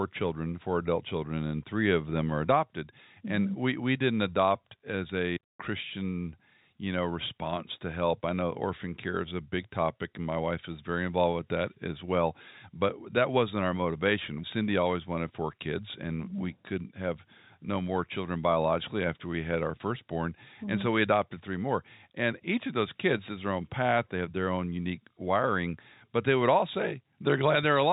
children, four adult children, and three of them are adopted. And mm-hmm. we, we didn't adopt as a Christian, you know, response to help. I know orphan care is a big topic, and my wife is very involved with that as well. But that wasn't our motivation. Cindy always wanted four kids, and mm-hmm. we couldn't have no more children biologically after we had our firstborn. Mm-hmm. And so we adopted three more. And each of those kids has their own path, they have their own unique wiring, but they would all say they're glad they're